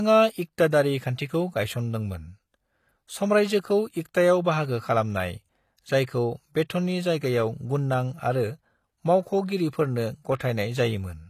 इक्तादारी खान्थिखौ गायसनदों मोन: सामरायजोखौ इक्तायाव बाहागो खालामनाय, जायखौ बेथननि जायगायाव गुननां आरो मावख'गिरिफोरनो गथायनाय जायो मोन।